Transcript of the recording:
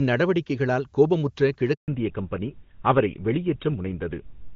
இந்நடவடிக்கைகளால் கோபமுற்ற கிழக்கிந்திய கம்பெனி அவரை வெளியேற்ற முனைந்தது.